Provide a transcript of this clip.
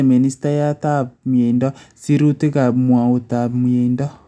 ministaayaatab myeindo sirutikaab mwauutab myeindo